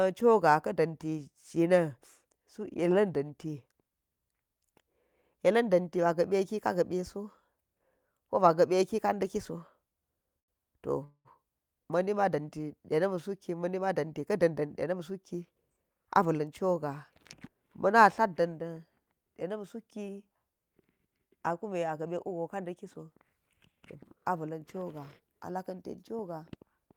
choga ka dan ti jinan suk yellan danti yellan danfi woo a gabeki ka̱ gabe so ko ba ga̱be ki ka ndaki so to ma̱na̱ damti denam suk ki to ma̱ ni ma danti ka̱ dan dan ɗemam suki abalan choga, mana tla dandan denam suki a kume a gaɓek wuyo ka dakiso to aɓalan cho ga alakan tan choga